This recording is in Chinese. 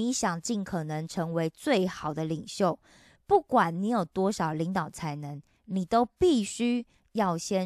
你想尽可能成为最好的领袖，不管你有多少领导才能，你都必须要先